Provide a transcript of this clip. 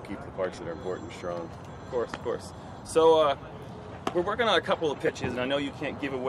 keep the parts that are important strong. Of course, of course. So. Uh, we're working on a couple of pitches, and I know you can't give away